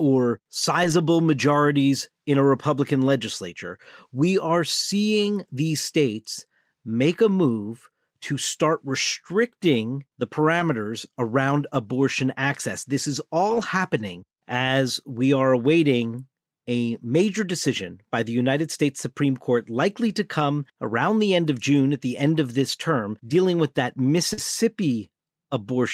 or sizable majorities in a Republican legislature, we are seeing these states make a move to start restricting the parameters around abortion access. This is all happening as we are awaiting a major decision by the United States Supreme Court likely to come around the end of June, at the end of this term, dealing with that Mississippi abortion